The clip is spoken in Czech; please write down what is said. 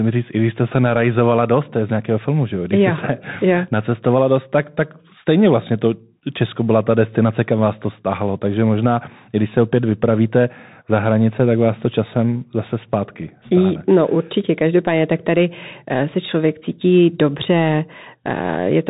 mi říct, i když jste se narajzovala dost, to je z nějakého filmu, že jo? Když jste yeah, se yeah. nacestovala dost, tak, tak stejně vlastně to Česko byla ta destinace, kam vás to stáhlo. Takže možná, když se opět vypravíte za hranice, tak vás to časem zase zpátky stáhne. No určitě, každopádně, tak tady eh, se člověk cítí dobře, eh, je to